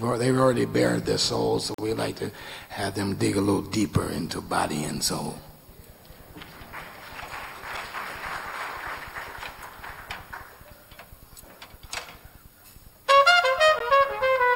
they've already buried their souls, so we would like to have them dig a little deeper into body and soul.